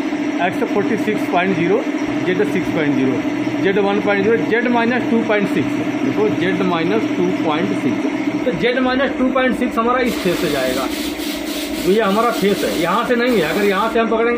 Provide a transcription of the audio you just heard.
x forty six point zero Z six point zero Z one point zero Z minus two point six देखो Z minus two point six तो Z minus two point six हमारा इस face से जाएगा ये हमारा खेत है यहाँ से नहीं है अगर यहाँ से हम पकड़ेंगे